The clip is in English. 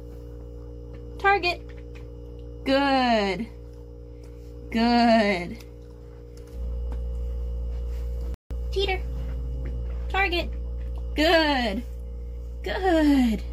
Target. Good. Good. Teeter. Target. Good. Good.